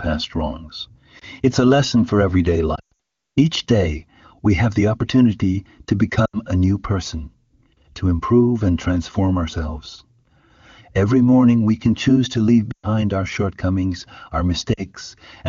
past wrongs. It's a lesson for everyday life. Each day, we have the opportunity to become a new person, to improve and transform ourselves. Every morning, we can choose to leave behind our shortcomings, our mistakes,